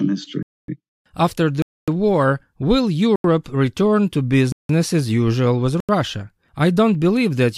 history. After the war, will Europe return to business as usual with Russia? I don't believe that